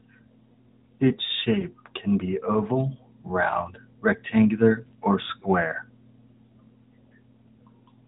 Its shape can be oval, round, rectangular, or square.